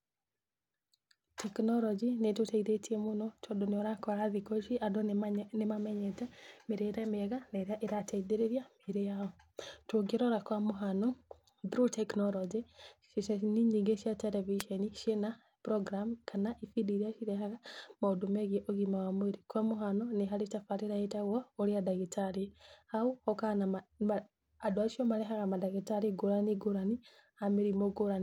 Tekinoronjĩ nĩ ĩtũteithitie mũno tondũ nĩ ũrakora thikũ ici andũ nĩmamenyete mĩrĩre mĩega na ĩrĩa ĩrateithĩrĩria mĩĩrĩ yao. Tũngĩrora kwa mũhano, through tekinoronjĩ, ceceni nyingĩ cia terebiceni ciĩna program kana ibindi iria cirehaga maũndũ megiĩ ũgima wa mwĩrĩ. Kwa mũhano nĩhari tabarĩra ĩtagwo ũria ndagĩtarĩ hau, hokaga andũ acio marehaga mandagĩtarĩ ngũrani ngũrani, a mĩrimũ ngũrani